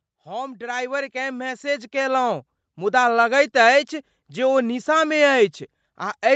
हम ड्राइवरकेँ मैसेज कयलहुँ मुदा लगैत अछि जे ओ निसामे अछि आ एहि